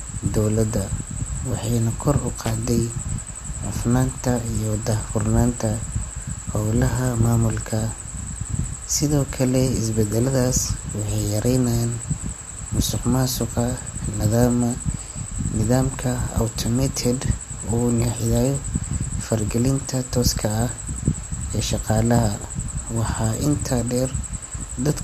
dowladda, waxayna kor u qaaday hufnaanta iyo daahfurnaanta howlaha maamulka. Sidoo kale, isbedeladaas waxay yaraynayaan musuqmaasuqa, maadaama nidaamka automated uu xaddidayo faragelinta tooska ah ee shaqaalaha. Waxaa intaa dheer, dadku